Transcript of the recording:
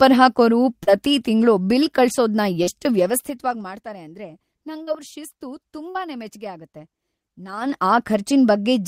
ಹಾಕೋರು ಪ್ರತೀ ತಿಂಗ್ಳು ಬಿಲ್‌ ಕಳ್ಸೋದ್ನ ಎಷ್ಟ್‌ ವ್ಯವಸ್ಥಿತ್ವಾಗ್‌ ಮಾಡ್ತಾರೆ ಅಂದ್ರೆ ನಂಗವ್ರ್ ಶಿಸ್ತು ತುಂಬಾನೇ ಮೆಚ್ಗೆ ಆಗತ್ತೆ. ನಾನ್‌ ಆ ಖರ್ಚಿನ್‌ ಬಗ್ಗೆ